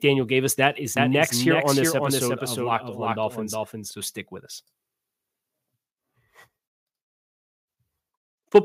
McDaniel gave us. That is next here on this episode of Locked on Dolphins. So stick with us.